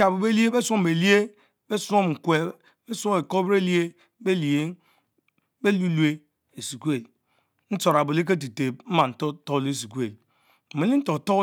esukuel esnong belie ekiabo, beh Suong ntewe beh suong bie Kurch belie belien, belielue esukunel, Atst show abo Le ketep-tep mms for Lesutkul mielie for for